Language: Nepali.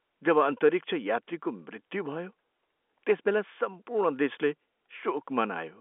जब अन्तरिक्ष यात्रीको मृत्यु भयो त्यसबेला सम्पूर्ण देशले शोक मनायो।